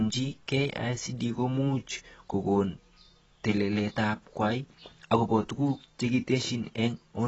KICD komuch kokon telelet kwai akobo tuguk chekitesyi eng